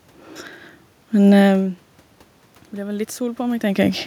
Men blir vel litt sol på meg, tenker jeg.